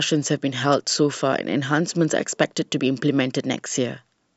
have been held so far and enhancements are expected to be implemented next year